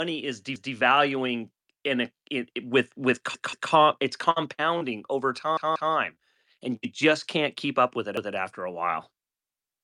money is devaluing in a with with com- it's compounding over time and you just can't keep up with it after a while